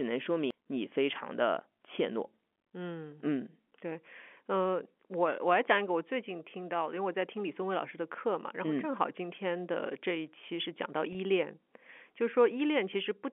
能说明你非常的怯懦。嗯嗯，对，呃，我我来讲一个我最近听到，因为我在听李松蔚老师的课嘛，然后正好今天的这一期是讲到依恋，就是说依恋其实不。